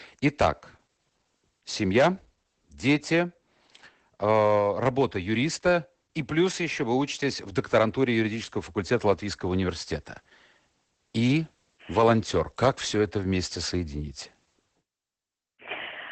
Итак, семья, дети, э, работа юриста, и плюс еще вы учитесь в докторантуре юридического факультета Латвийского университета. И волонтер. Как все это вместе соединить?